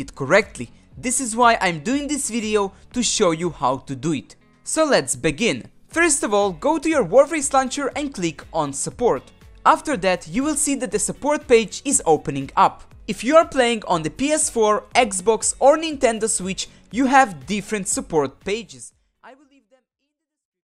correctly. This is why I'm doing this video to show you how to do it. So let's begin. First of all, go to your Warface launcher and click on support. After that, you will see that the support page is opening up. If you are playing on the PS4, Xbox or Nintendo Switch, you have different support pages. I will leave them in the description